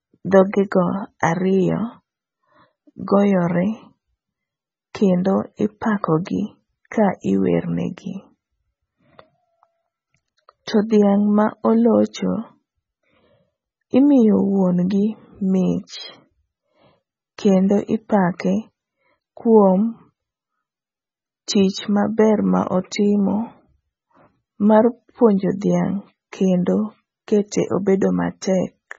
dhogigo ariyo goyore kendo ipakogi ka iwernegi. To dhiang' ma olocho, imiyo wuon gi mich kendo ipake kuom tich maber ma otimo mar puonjo dhiang' kendo kete obedo matek.